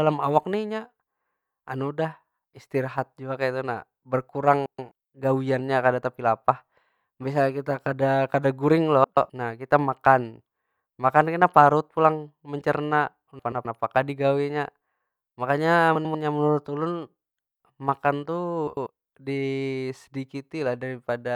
dalam awak ni nya istirahat jua kaytu nah. berkurang gawiannya kada tapi lapah. Misalnya kita kada- kada guring lo, nah kita makan, makna kena parut pulang mencerna. Napa- napa kah digawinya. Makanya munnya menurut ulun, makan tu disedikit lah daripada